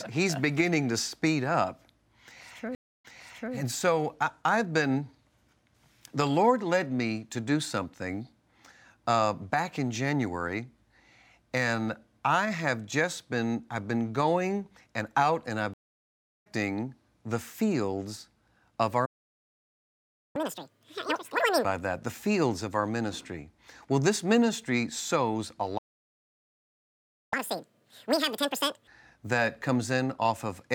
he's beginning to speed up. True. And so I, I've been, the Lord led me to do something uh, back in January, and I have just been, I've been going and out and I've inspecting the fields of our ministry interesting. Now, what do I mean by that? The fields of our ministry. Well, this ministry sows a lot of seed. We have the 10% that comes in off of